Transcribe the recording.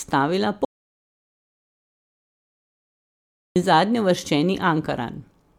predstavila in zadnjeuvrščeni Ankaran.